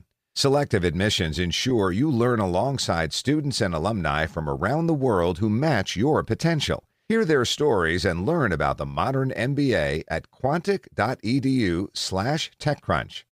Selective admissions ensure you learn alongside students and alumni from around the world who match your potential. Hear their stories and learn about the modern MBA at quantic.edu/techcrunch.